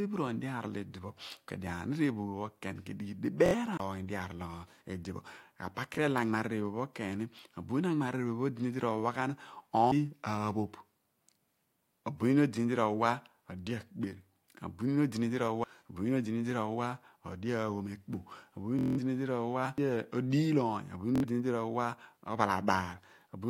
olephiri oony di arol idipho ku edi onyo anirephoph pho k'edighi ḍiḅe raan aany di arol idigho anmariir ephoph pho ken bin eeni amem ro wa ghan akar aphoph, abuniin odi di rowa odi akper, abuniin ro wa odi aghom ekpo, abuniin ro wa odiil oony, abuniih odi di ro wa ophalabaal. abuniin